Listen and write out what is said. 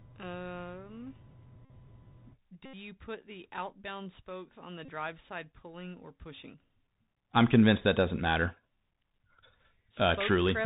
Um, do you put the outbound spokes on the drive side pulling or pushing? I'm convinced that doesn't matter. Uh, truly,